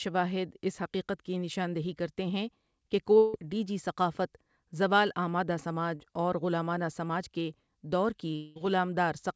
شواہد اس حقیقت کی نشان دہی کرتے ہیں کہ کوٹ ڈیجی ثقافت زوال آمادہ سماج اور غلامانہ سماج کے دور کی غلام دار